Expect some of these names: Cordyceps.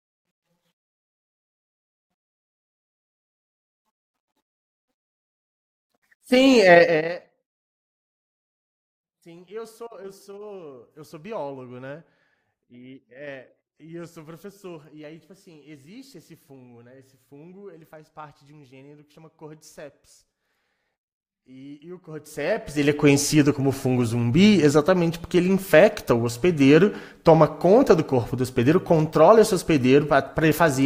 Sim, é, é, sim. Eu sou, eu sou, eu sou biólogo, né? E é, e eu sou professor. E aí, tipo assim, existe esse fungo, né? Esse fungo, ele faz parte de um gênero que chama Cordyceps. E, e o cordyceps, ele é conhecido como fungo zumbi exatamente porque ele infecta o hospedeiro, toma conta do corpo do hospedeiro, controla esse hospedeiro para fazer